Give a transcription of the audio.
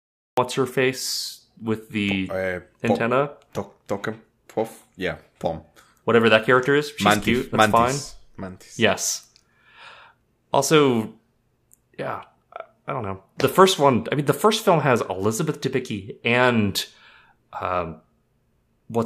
What's Her Face with the uh, antenna. Tokem, Puff, yeah, Pom. Whatever that character is, she's Mantis. cute. That's Mantis. fine. Mantis. Yes. Also, yeah, I don't know. The first one, I mean, the first film has Elizabeth Debicki and um, what's